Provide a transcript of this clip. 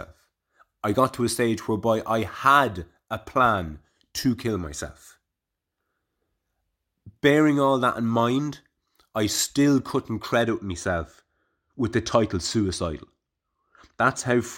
myself. I got to a stage whereby I had a plan to kill myself bearing all that in mind, I still couldn't credit myself with the title suicidal. That's how